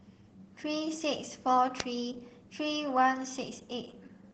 three six four three three one six eight